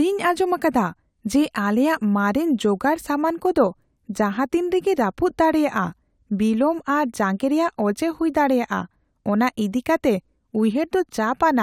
ᱟᱸᱡᱚᱢ ᱟᱠᱟᱫᱟ ᱡᱮ ᱟᱞᱮᱭᱟᱜ ᱢᱟᱨᱮᱱ ᱡᱚᱜᱟᱲ ᱥᱟᱢᱟᱱ ᱠᱚᱫᱚ ᱡᱟᱦᱟᱸ ᱛᱤᱱ ᱨᱮᱜᱮ ᱨᱟᱹᱯᱩᱫ ᱫᱟᱲᱮᱭᱟᱜᱼᱟ ᱾ ᱵᱤᱞᱚᱢ ᱟᱨ ᱡᱟᱸᱜᱮ ᱨᱮᱭᱟᱜ ᱚᱡᱮ ᱦᱩᱭ ᱫᱟᱲᱮᱭᱟᱜᱼᱟ ᱚᱱᱟ ᱤᱫᱤ ᱠᱟᱛᱮ ᱩᱭᱦᱟᱹᱨ ᱫᱚ ᱪᱟᱯ ᱟᱱᱟᱜ